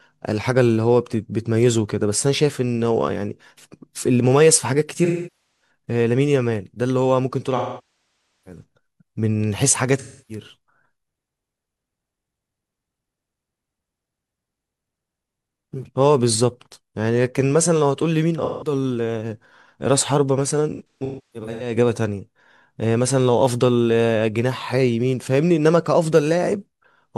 الحاجه اللي هو بت- بتميزه كده بس انا شايف ان هو يعني في- اللي مميز في حاجات كتير آه، لامين يامال ده اللي هو ممكن تقول من حيث حاجات اه بالظبط يعني لكن مثلا لو هتقول لي مين افضل آه، راس حربة مثلا ممكن يبقى ليها اجابة تانية آه، مثلا لو افضل آه، جناح يمين فاهمني انما كافضل لاعب